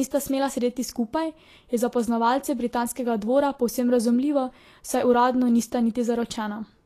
nista smela sedeti skupaj, je za poznavalce britanskega dvora povsem razumljivo, saj uradno nista niti zaročena.